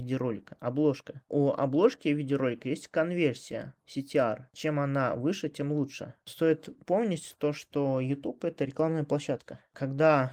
видеоролика, обложка. У обложки видеоролика есть конверсия, CTR. Чем она выше, тем лучше. Стоит помнить то, что YouTube это рекламная площадка. Когда